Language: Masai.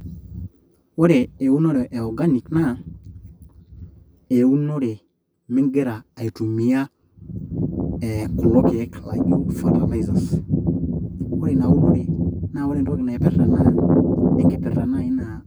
ore eunore e organic naa eunore mingira aitumia kulo keek laijo fertilizers ore ina unore naa ore entoki naipirta naa enkipirta naaji naa